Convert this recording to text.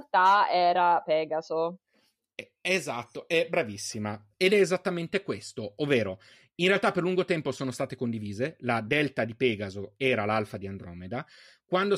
realtà era Pegaso. Esatto, è bravissima. Ed è esattamente questo, ovvero in realtà per lungo tempo sono state condivise, la delta di Pegaso era l'alfa di Andromeda, quando